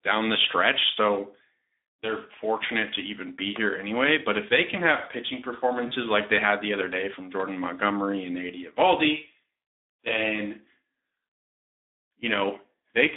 down the stretch. So they're fortunate to even be here anyway. But if they can have pitching performances like they had the other day from Jordan Montgomery and Adi Eovaldi, then you know they